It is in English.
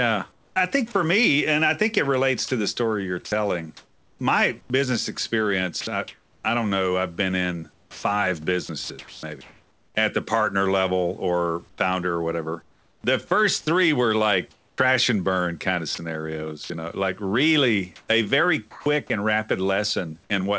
Yeah. I think for me, and I think it relates to the story you're telling, my business experience, I, I don't know, I've been in five businesses maybe at the partner level or founder or whatever. The first three were like crash and burn kind of scenarios, you know, like really a very quick and rapid lesson in what